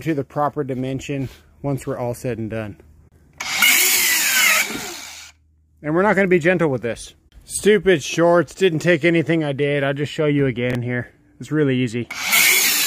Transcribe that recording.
to the proper dimension once we're all said and done. And we're not going to be gentle with this. Stupid shorts, didn't take anything I did. I'll just show you again here. It's really easy.